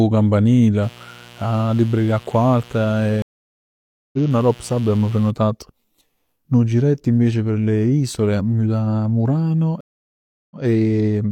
campanile, 'a libreria chiù alta e juorn aropp sabato amma prenotat nu giretto invece per le isole, amma jut a Murano e